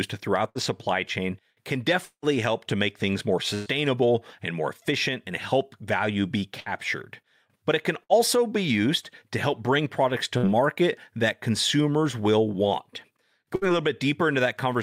throughout the supply chain can definitely help to make things more sustainable and more efficient and help value be captured. But it can also be used to help bring products to market that consumers will want. Going a little bit deeper into that